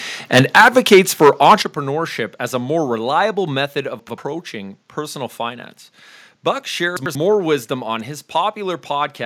and advocates for entrepreneurship as a more reliable method of approaching personal finance. Buck shares more wisdom on his popular podcast,